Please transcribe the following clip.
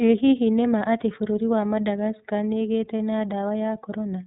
ĩ hihi nĩma atĩ bũrũr wa Madagascar nĩgĩte na dawa ya korona.